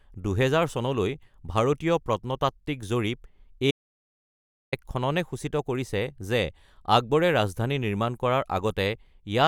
২০০০ চনলৈ ভাৰতীয় প্ৰত্নতাত্বিক জৰীপ এক খননে সূচিত কৰিছে যে আকবৰে ৰাজধানী নিৰ্মাণ কৰাৰ আগতে